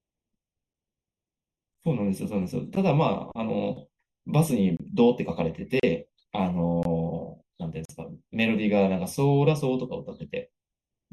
そうなんですよ、そうなんですよ。ただまあ、あの、バスにドーって書かれてて、あの、なんていうんですか、メロディーがなんかソーラソーとか歌ってて、